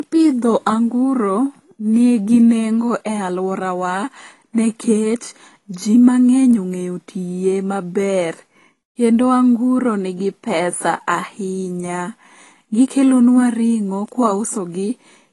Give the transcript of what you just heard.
pidho anguro nigi nengo e alworawa nekech ji mang'eny ong'eyo tiye maber kendo anguro nigi pesa ahinya. Gikelonwa ring'o kwausogi